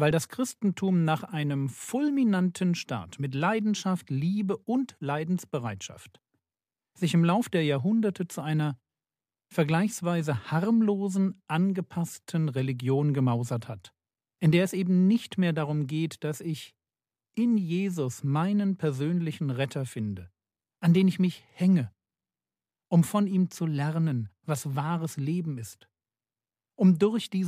weil das Christentum nach einem fulminanten Start mit Leidenschaft, Liebe und Leidensbereitschaft sich im Lauf der Jahrhunderte zu einer vergleichsweise harmlosen, angepassten Religion gemausert hat, in der es eben nicht mehr darum geht, dass ich in Jesus meinen persönlichen Retter finde, an den ich mich hänge um von ihm zu lernen, was wahres Leben ist, um durch diese